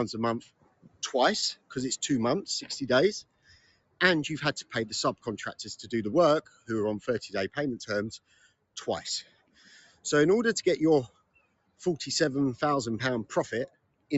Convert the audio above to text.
a month twice because it's two months, 60 days, and you've had to pay the subcontractors to do the work who are on 30 day payment terms twice. So, in order to get your £47,000 profit